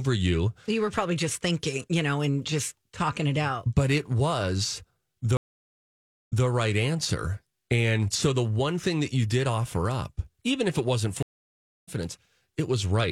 you. You were probably just thinking, you know, and just talking it out. But it was the right answer. And so the one thing that you did offer up, even if it wasn't full confidence, it was right,